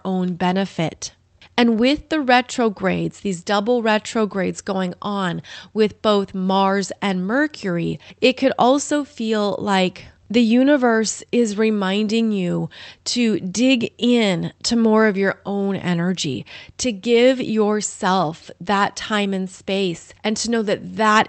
own benefit. And with the retrogrades, these double retrogrades going on with both Mars and Mercury, it could also feel like the universe is reminding you to dig in to more of your own energy, to give yourself that time and space, and to know that that